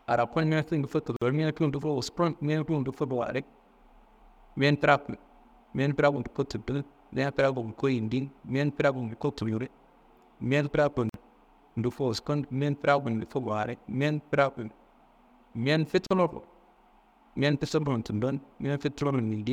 Aa geddo misancei. Wette safun ti aw gedeged kadaro amba, nduna adiro callo tullum, krumma tawuniya coro sardugu bundo gede te tittiyi ngayoro killafe, nduna kali laso, «hesitation » bu laso, bundo aa la gede maa gegesuruwu laso, ngayiyo maa cili bo, safunin tullima citili, safunni adi kidangu.